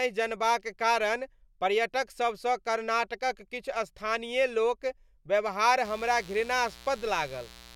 नहि जनबाक कारण पर्यटकसभसँ कर्नाटकक किछु स्थानीय लोक व्यवहार हमरा घृणास्पद लागल।